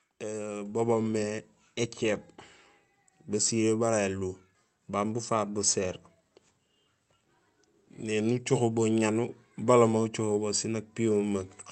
bo boomé écééb basilé bara éluw baan bufaak buséér néni ucoho bo ñanu balama ucoho bo sinja piyo memeek